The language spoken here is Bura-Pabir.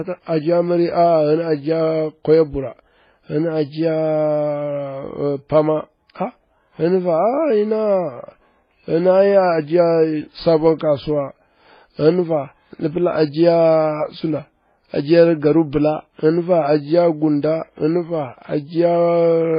ajiya miri, a a gini ajiya kwaya bura, gini pama, ginifa aa gini ina, ai gini ajiya sabon kasuwa, gini fa ndi pila ajiya a suna garubula, ginifa gunda, gini fa